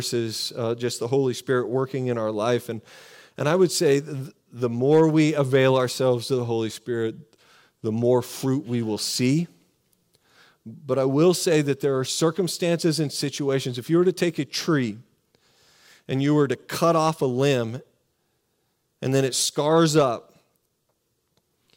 versus uh, just the Holy Spirit working in our life. And, and I would say the more we avail ourselves to the Holy Spirit, the more fruit we will see. But I will say that there are circumstances and situations. If you were to take a tree and you were to cut off a limb and then it scars up,